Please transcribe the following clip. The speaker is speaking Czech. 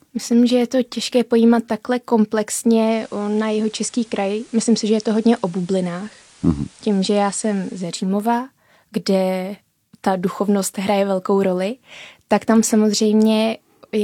Myslím, že je to těžké pojímat takhle komplexně na jeho český kraj. Myslím si, že je to hodně o bublinách. Mm-hmm. Tím, že já jsem ze Římova, kde ta duchovnost hraje velkou roli, tak tam samozřejmě